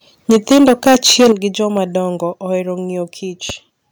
Nyithindo kaachiel gi jomadongo ohero ng'iyo Kich.